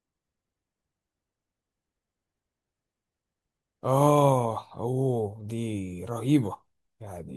اه اوه دي رهيبة